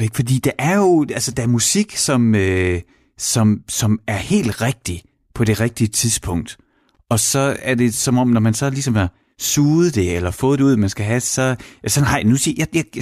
ikke? Fordi der er jo, altså der er musik, som, øh, som, som er helt rigtig på det rigtige tidspunkt. Og så er det som om, når man så ligesom er suget det, eller fået det ud, man skal have, så sådan hej, nu siger jeg, jeg, jeg,